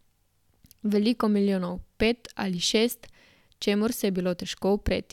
Veliko milijonov, pet ali šest, čemur se je bilo težko upreti.